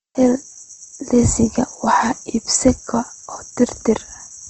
hel liiska wax iibsiga oo tirtir